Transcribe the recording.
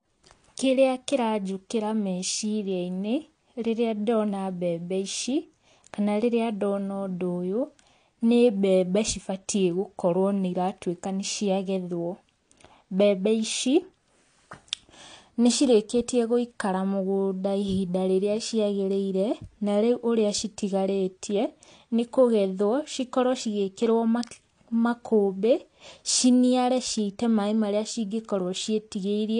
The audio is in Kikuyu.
Kĩrĩa kĩranjũkĩra meciria-inĩ, rĩrĩa ndona mbembe ici, kana rĩrĩa ndona ũndũ ũyũ, nĩ mbembe cibatiĩ gũkorwo nĩiratuĩka nĩciagethwo, mbembe ici, nĩcirĩkĩtie gũikara mũgũnda ihinda rĩrĩa ciagĩrĩire, na rĩu ũrĩa citigarĩtie, nĩkũgethwo, cikorwo cigĩkĩrwo, makũmbĩ, ciniare cite maĩ marĩa cingĩkorwo ciĩtigĩirie,